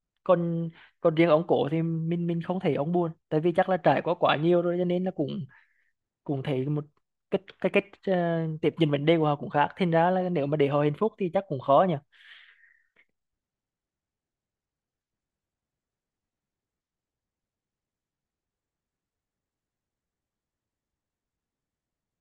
còn còn riêng ông cổ thì mình mình không thấy ông buồn tại vì chắc là trải qua quá nhiều rồi cho nên là cũng cũng thấy một cái cái cách ờ, tiếp nhận vấn đề của họ cũng khác thành ra là nếu mà để họ hạnh phúc thì chắc cũng khó nhỉ